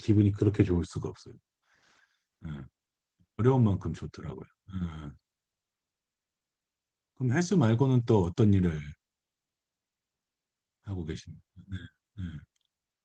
기분이 그렇게 좋을 수가 없어요. 네. 어려운 만큼 좋더라고요. 네. 그럼 헬스 말고는 또 어떤 일을 하고 계십니다. 네,